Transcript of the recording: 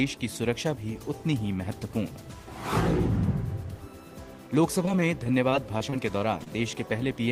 देश की सुरक्षा भी उतनी ही महत्वपूर्ण लोकसभा में धन्यवाद भाषण के दौरान देश के पहले पीएम